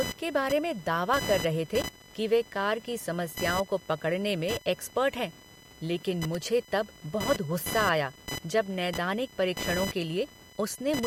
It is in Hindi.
खुद के बारे में दावा कर रहे थे कि वे कार की समस्याओं को पकड़ने में एक्सपर्ट हैं, लेकिन मुझे तब बहुत गुस्सा आया जब 'नैदानिक परीक्षणों' के लिए उसने